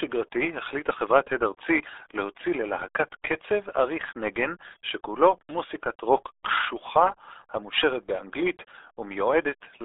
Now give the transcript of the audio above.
שגרתי החליטה חברת הד ארצי להוציא ללהקת קצב אריך נגן, שכולו מוסיקת רוק קשוחה, המושרת באנגלית ומיועדת